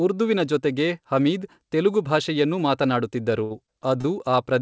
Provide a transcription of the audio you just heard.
ಉರ್ದುವಿನ ಜೊತೆಗೆ, ಹಮೀದ್ ತೆಲುಗು ಭಾಷೆಯನ್ನೂ ಮಾತನಾಡುತ್ತಿದ್ದರು, ಅದು ಆ